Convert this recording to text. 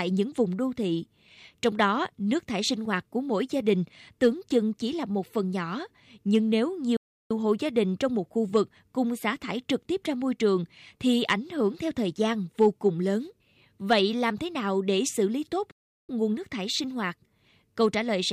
những vùng đô thị. Trong đó, nước thải sinh hoạt của mỗi gia đình tưởng chừng chỉ là một phần nhỏ, nhưng nếu nhiều hộ gia đình trong một khu vực cùng xả thải trực tiếp ra môi trường thì ảnh hưởng theo thời gian vô cùng lớn. Vậy làm thế nào để xử lý tốt nguồn nước thải sinh hoạt? Câu trả lời sẽ